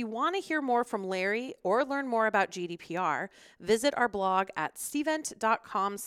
you want to hear more from Larry or learn more about GDPR, visit our blog at cvent.com